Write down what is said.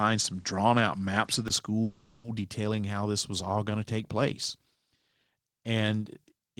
behind some drawn out maps of the school detailing how this was all going to take place. And